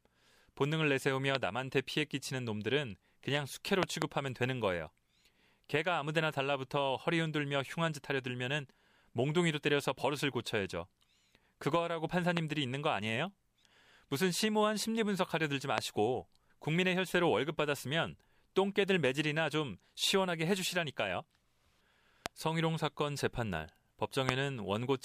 본능을 내세우며 남한테 피해 끼치는 놈들은 그냥 숙회로 취급하면 되는 거예요. 개가 아무데나 달라붙어 허리 흔들며 흉한 짓 하려 들면은 몽둥이로 때려서 버릇을 고쳐야죠. 그거 하라고 판사님들이 있는 거 아니에요? 무슨 심오한 심리 분석하려 들지 마시고 국민의 혈세로 월급 받았으면 똥개들 매질이나 좀 시원하게 해주시라니까요. 성희롱 사건 재판날 법정에는 원고